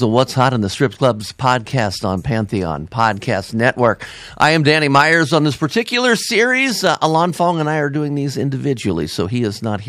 a What's Hot in the Strip Clubs podcast on Pantheon Podcast Network. I am Danny Meyers on this particular series. Uh, Alon Fong and I are doing these individually, so he is not